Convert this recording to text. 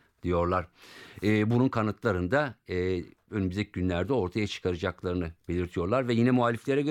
diyorlar. E, bunun kanıtlarında e, önümüzdeki günlerde ortaya çıkaracaklarını belirtiyorlar ve yine muhaliflere